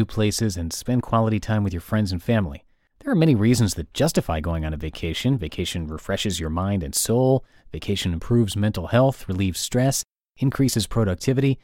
places and spend quality time with your friends and family. There are many reasons that justify going on a vacation. Vacation refreshes your mind and soul, vacation improves mental health, relieves stress, increases productivity,